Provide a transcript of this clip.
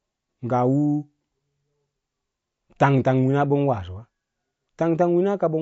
nga u tang tang wina ɓən wasəwa, tang tang wina ka ɓən